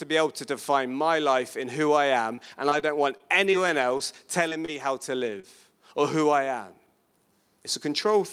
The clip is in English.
to be able to define my life in who I am, and I don't want anyone else telling me how to live or who I am. It's a control